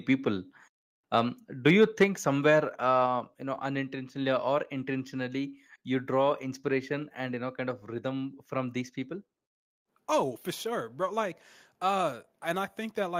people, um, do you think somewhere uh, you know unintentionally or intentionally you draw inspiration and you know kind of rhythm from these people oh for sure bro like uh and i think that